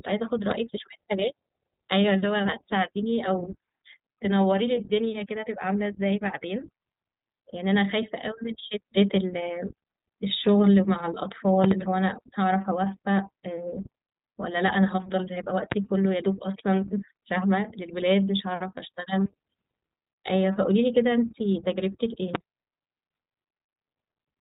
عايزة اخد رأيك في شوية حاجات ايوه اللي هو بقى تساعديني او تنوري لي الدنيا كده تبقى عاملة ازاي بعدين يعني انا خايفة قوي من حتة ال- الشغل مع الاطفال اللي هو انا هعرف اوفق آه ولا لا انا هفضل هيبقى وقتي كله يا دوب اصلا فاهمة للولاد مش هعرف اشتغل ايوه فقولي لي كده انتي تجربتك ايه؟